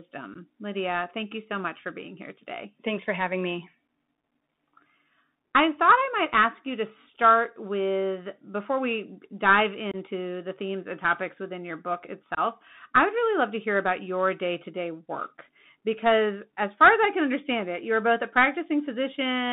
Wisdom. Lydia, thank you so much for being here today. Thanks for having me. I thought I might ask you to start with, before we dive into the themes and topics within your book itself, I would really love to hear about your day to day work because as far as I can understand it, you're both a practicing physician